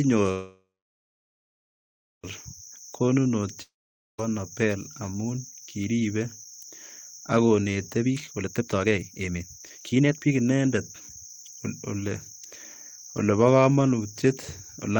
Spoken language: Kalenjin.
kokinyor konunotiot Nobel amun kiripe ak konete bik oleteptogei emet kinet bik inendet kole bo komonutiet olon